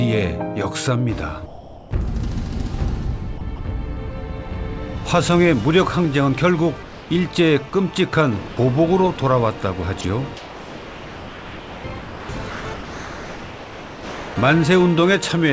우리의 역사입니다. 화성의 무력 항쟁은 결국 일제의 끔찍한 보복으로 돌아왔다고 하지요. 만세 운동에